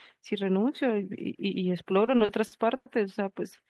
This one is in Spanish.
si renuncio y, y- y exploro en otras partes. O sea, pues